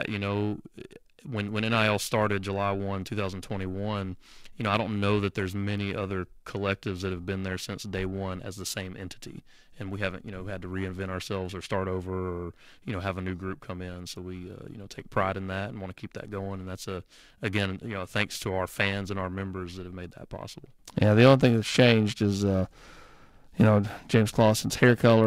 you know, when when NIL started July 1, 2021, you know, I don't know that there's many other collectives that have been there since day one as the same entity, and we haven't, you know, had to reinvent ourselves or start over or you know have a new group come in. So we, uh, you know, take pride in that and want to keep that going. And that's a again, you know, thanks to our fans and our members that have made that possible. Yeah, the only thing that's changed is. Uh you know James Clausen's hair color